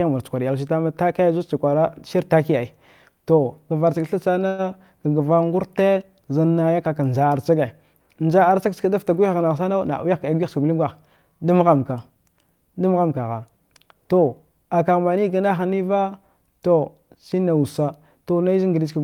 mura iylawa taki zud dha kwara to givatha cka tha, givaurta naya ka njarshiga, njarshi ga da fle gwihi nagha, na wi kide gwihi naha da mahama ka, da mahama kagha. To aka mni ka nahine va to shine lissa to naya zaga